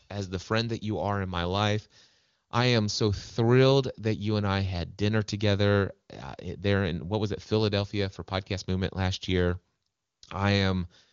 as the friend that you are in my life. I am so thrilled that you and I had dinner together uh, there in what was it Philadelphia for Podcast Movement last year. I am